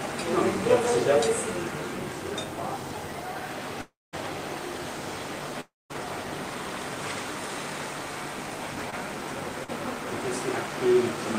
Não, você já...